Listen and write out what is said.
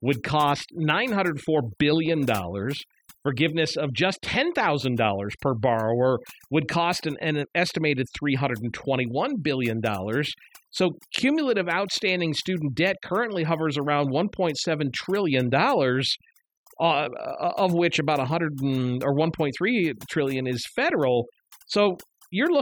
would cost nine hundred four billion dollars. Forgiveness of just $10,000 per borrower would cost an, an estimated $321 billion. So cumulative outstanding student debt currently hovers around 1.7 trillion dollars, uh, uh, of which about 100 and, or 1.3 trillion is federal. So you're